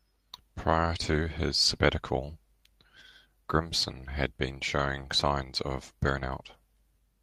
Prior to his sabbatical, Grissom had been showing signs of "burnout".